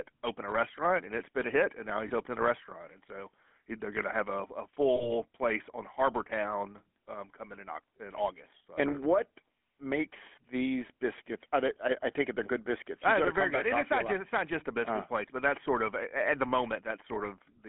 open a restaurant, and it's been a hit, and now he's opening a restaurant, and so they're going to have a, a, full place on Harbortown um, coming in in August. So and what makes these biscuits? They, I, I, take it they're good biscuits. Uh, they're very good. It's not just it's not just a biscuits uh. place, but that's sort of at the moment that's sort of